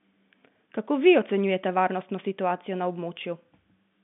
Kako vi ocenjujete varnostno situacijo na območju?